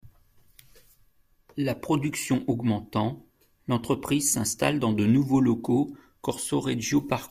La production augmentant, l’entreprise s’installe dans de nouveaux locaux, corso Regio